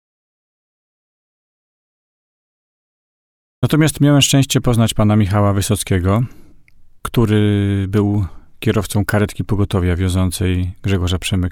Natomiast miałem szczęście poznać pana Michała Wysockiego, który był kierowcą karetki pogotowia wiozącej Grzegorza Przemyka